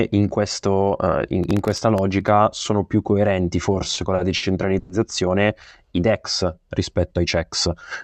in, questo, eh, in, in questa logica sono più coerenti forse con la decentralizzazione i DEX rispetto ai CEX,